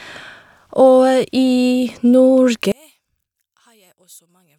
Og i Norge har jeg også mange